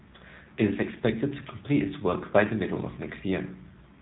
it is expected to complete its work by the middle of next year